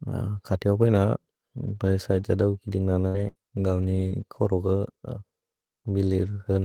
खतिअ उपेन, बए सए त्सद उकिदिन ननए, गौनि कोरोग बिलिर् हन